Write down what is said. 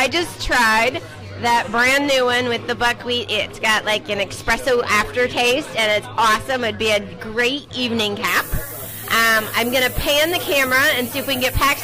just tried that brand new one with the buckwheat. It's got like an espresso aftertaste, and it's awesome. It'd be a great evening cap. Um, I'm going to pan the camera and see if we can get Paxton's